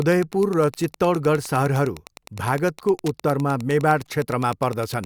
उदयपुर र चितौडगढ सहरहरू भागदको उत्तरमा मेवाड क्षेत्रमा पर्दछन्।